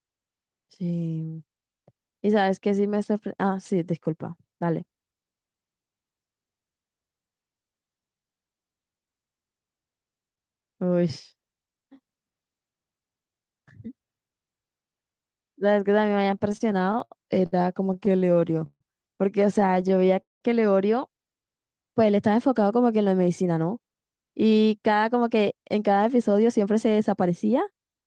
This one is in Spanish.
Sí. Y sabes que sí me sorprendió. Ah, sí, disculpa. Dale. Uy. Sabes que también me había impresionado. Era como que Leorio. Porque, o sea, yo veía que Leorio, pues él estaba enfocado como que en lo de medicina, ¿no? Y cada, como que en cada episodio siempre se desaparecía